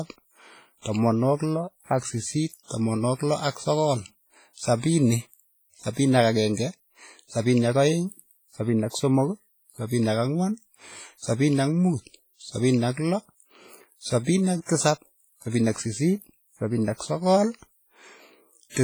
tamanwogik loo ak sisiit, tamanwogik loo ak sogol, sabini, sabini ak akeng'e, sabini ak aeng', sabin iak somok. sabini tisap ak ang'wan, sabini ak muut. sabini ak loo, sabini ak tisap, sabini ak sisiit. sabini ak sogol.